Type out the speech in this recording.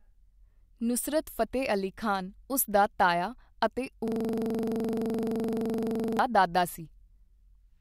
ਨੁਸਰਤ ਫ਼ਤਿਹ ਅਲੀ ਖ਼ਾਨ ਉਸ ਦਾ ਤਾਇਆ ਅਤੇ ਦਾ ਦਾਦਾ ਸੀ।